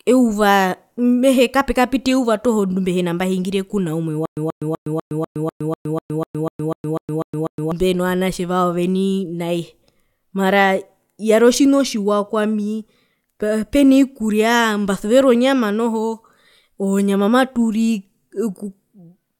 Euvaa mehee kapekapita euva toho ndumbieina mbahingire kuna umwe wao mbeno vanatje vao venii naiye mara yari otjina otjiwa kwami peno vikuria mbasuvera onyama noho oo nyama maturii oo oo